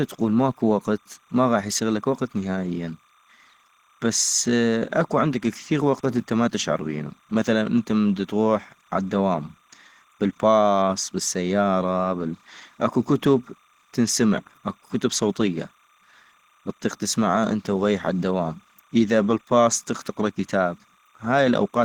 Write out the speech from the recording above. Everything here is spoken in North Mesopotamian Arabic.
تقول ماكو وقت ما غاح يصيغلك وقت نهائياً بس اكو عندك كثيغ وقت انت ما تشعر بينو ، مثلا انت من دتغوح عالدوام، بالباص بالسيارة بال.. اكو كتب تنسمع اكو كتب صوتية اطيق تسمعا انت وغيح عالدوام ، اذا بالباص اطيق تقرا كتاب ، هاي الأوقات